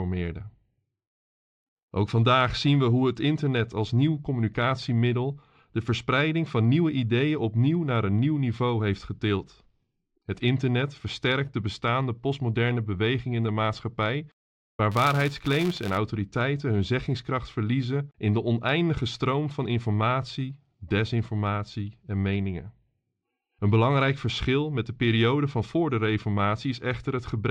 reformeerde. Ook vandaag zien we hoe het internet als nieuw communicatiemiddel de verspreiding van nieuwe ideeën opnieuw naar een nieuw niveau heeft getild. Het internet versterkt de bestaande postmoderne beweging in de maatschappij, waar waarheidsclaims en autoriteiten hun zeggingskracht verliezen in de oneindige stroom van informatie, desinformatie en meningen. Een belangrijk verschil met de periode van voor de Reformatie is echter het gebrek